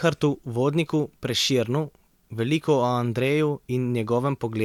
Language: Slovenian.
Linhartu, Vodniku, Prešernu, veliko o Andreju in njegovem